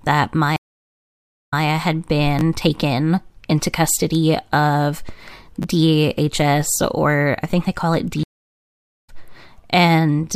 that Maya had been taken into custody of DHS, or I think they call it and